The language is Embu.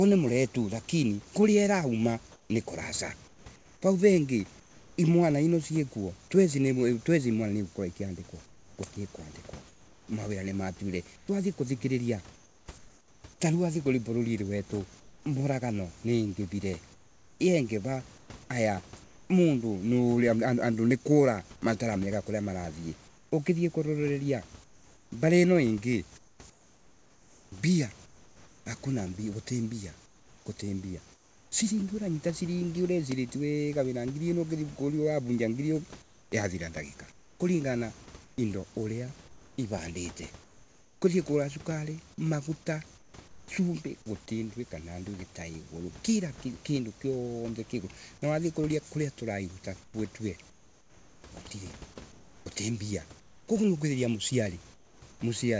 nimuretu lakini, kuria nikurana. Imwana icio aikuo tweci niotweci niigukorwa ikiandikwa, guti kuandikwa mawira, ni maturire, twathii kuthikiriria, tariu wathii kwi vururiri wetu mburagano niingirire; yengira. Aya, muunfu niaaandu nikura mataramenyeka kuria Marathi, ukithii kuroreria mbarino ingi mbia hakuna mbia, guti mbia, guti mbia. Siringi, siringi uranuita siringi ureciratie wega wina ngiri ukithii kuroria warunja ngirio yathira ndigika kuringana na indo uri irandite. Kuthii kugura cukari, maguta, cumbi, guti ndui kana ndui gikai igurukira kitu kiothe ki iguru. Na wathii kuroria kuria turairuta tue gutiri. Guti mbia. Koguo niukwithiria muciari, muciari,